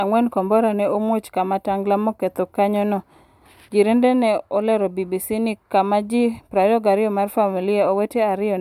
ang'wen kombora ne omuoch kama tangla moketho kanyono jirende ne olero BBC ni kama ji 22 mar familia owete 2